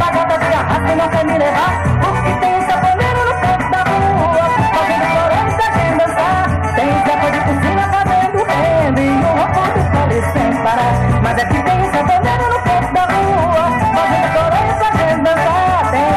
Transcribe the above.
pagadas se arrastam e não quer me levar. Porque tem um saponeiro no canto da rua? Fazendo floresta sem dançar. Tem sapo de piscina fazendo renda e o roubo do pobre sem parar. Mas é que tem